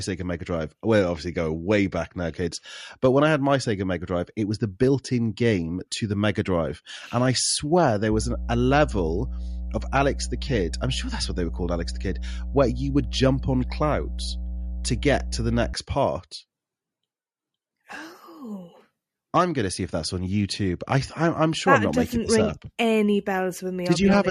Sega Mega Drive. Well, obviously go way back now, kids. But when I had my Sega Mega Drive, it was the built-in game to the Mega Drive, and I swear there was an, a level of Alex the Kid. I'm sure that's what they were called, Alex the Kid, where you would jump on clouds to get to the next part. Oh. I'm going to see if that's on YouTube. I, I am sure that I'm not making this ring up. Any bells with me? Did I'll you have a